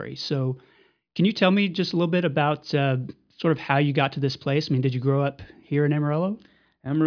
So, can you tell me just a little bit about uh, sort of how you got to this place? I mean, did you grow up here in Amarillo? Amarillo